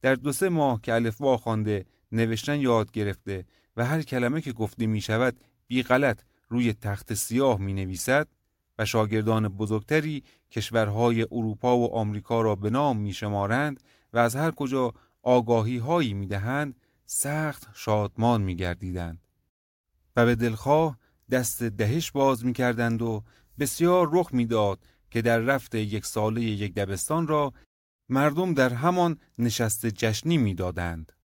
در دو سه ماه که با خوانده نوشتن یاد گرفته و هر کلمه که گفته می شود بی غلط روی تخت سیاه می نویسد شاگردان بزرگتری کشورهای اروپا و آمریکا را به نام میشمارند و از هر کجا آگاهی هایی می دهند سخت شادمان می گردیدند و به دلخواه دست دهش باز می کردند و بسیار رخ میداد که در رفت یک ساله یک دبستان را مردم در همان نشست جشنی میدادند.